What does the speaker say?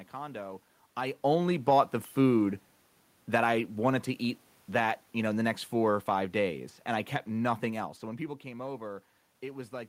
condo, I only bought the food that I wanted to eat that, you know, in the next four or five days. And I kept nothing else. So when people came over, it was like